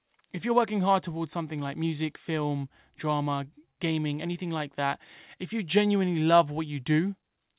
if you're working hard towards something like music, film, drama, gaming, anything like that, if you genuinely love what you do,